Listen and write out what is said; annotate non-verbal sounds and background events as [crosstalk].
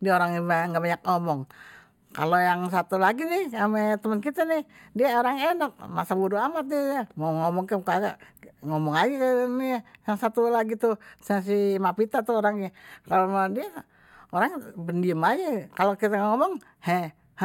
die orangnye [hesitation] ga banyak omong, kalo yang satu lagi nih ama temen kite nih die orangnye enak masa bodo amat mau ngomong kek mau kagak, ngomong aje kali nih ye yang satu lagi tuh yang mak pita tuh orangnye, kalo ama die orangnye pendiem aje kalo kite ga ngomong,